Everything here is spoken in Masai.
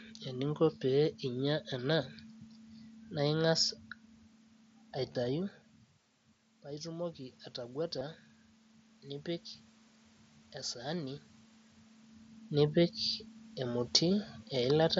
eninko pee inyia ena, naa ing'as aitayu, paa itumoki atangueta, nipik esaani, nipik emoti eilata,